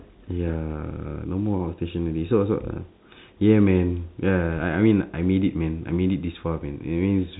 ya uh no more outstation already so so uh yeah man ya ya I mean I made it man I made it this far man I mean it's